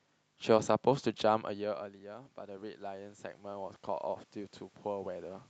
she was supposed to jump a year earlier but the Red Lions segment was called off due to poor weather